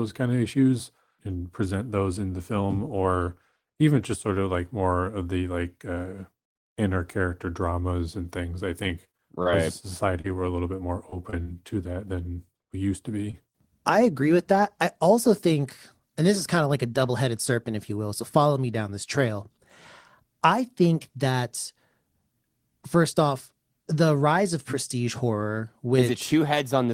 those kind of issues and present those in the film or even just sort of like more of the like uh, inner character dramas and things i think right society we're a little bit more open to that than we used to be i agree with that i also think and this is kind of like a double-headed serpent if you will so follow me down this trail i think that first off the rise of prestige horror with is it two heads on the